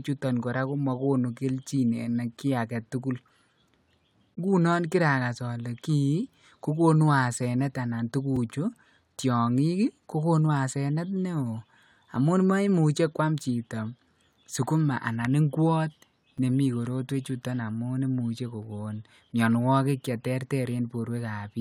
chuton koraa komagonu kelchin en kii agetugul, ngunon kiragas ole kii kogonuu asenet anan tuguk chu tyongiik iih kogonu asenet neoo amuu moimuche kwaam chito ngwoot anan suguma nemii korotwek chuton amuun imuche kogoon mnywogik cheterter en borweek ab